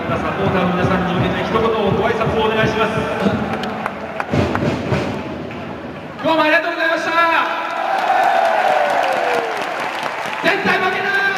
ったサポーターの皆さんに向けて一言ご挨拶をお願いしますどうもありがとうございました絶対負けない